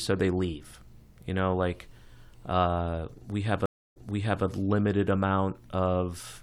so they leave. You know, like uh, we have a limited amount of